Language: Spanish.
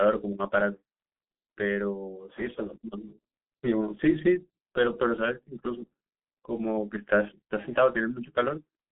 como un aparato. pero sí, se lo- no- y uno, sí, sí, pero, pero sabes que incluso como que estás, estás sentado, tienes mucho calor,